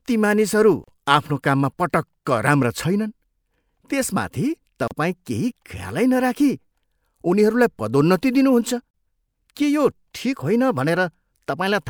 ती मानिसहरू आफ्नो काममा पटक्क राम्रा छैनन्। त्यसमाथि तपाईँ केही ख्यालै नराखी उनीहरूलाई पदोन्नति दिनुहुन्छ। के यो ठिक होइन भनेर तपाईँलाई